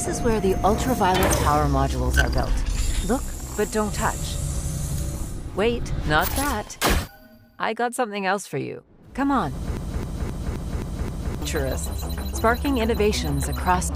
is where the Ultraviolette power modules are built. Look, but don't touch. Wait, not that. I got something else for you. Come on. futurists, sparking innovations across